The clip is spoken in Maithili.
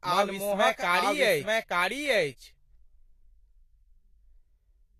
मनमोहक आ विस्मयकारी अछि।